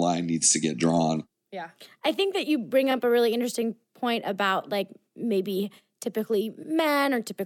line needs to get drawn yeah i think that you bring up a really interesting point about like maybe typically men or typically